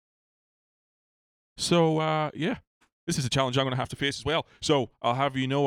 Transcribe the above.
So, uh, yeah, this is a challenge I'm going to have to face as well. So, I'll have you know